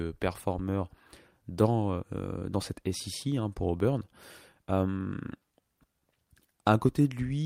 performeur dans, euh, dans cette SEC hein, pour Auburn. Euh, à côté de lui,